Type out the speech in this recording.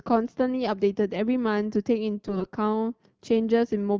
constantly updated every month to take into account changes in